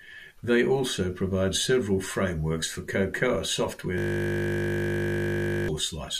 They also provide several frameworks for Cocoa software source